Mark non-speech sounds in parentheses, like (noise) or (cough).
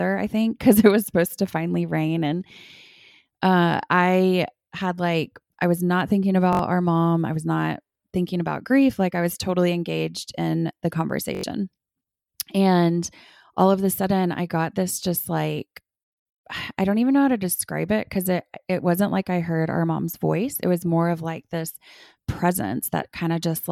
I think because it was supposed to finally rain, and uh, I had like, I was not thinking about our mom. I was not thinking about grief. Like, I was totally engaged in the conversation. And all of a sudden, I got this just like, (sighs) I don't even know how to describe it because it it wasn't like I heard our mom's voice. It was more of like this presence that kind of just